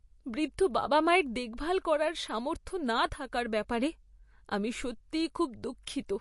বৃদ্ধ বাবা মায়ের দেখভাল করার সামর্থ্য না থাকার ব্যাপারে আমি সত্যিই খুব দুঃখিত।